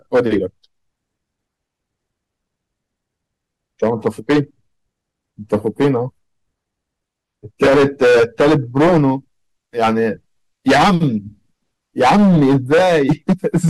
أوديجارد طبعا متفقين متفقين أهو التالت آه، التالت برونو يعني يا عم يا عم ازاي